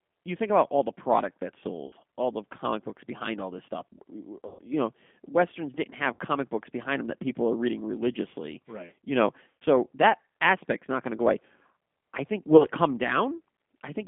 you think about all the product that's sold, all the comic books behind all this stuff. You know, westerns didn't have comic books behind them that people are reading religiously. Right. You know, so that aspect's not going to go away. I think will it come down? I think